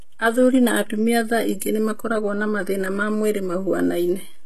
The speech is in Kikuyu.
Athuri na atumia thaingĩ nĩ makoragwo na mathĩna ma mwĩrĩ mahuanaine.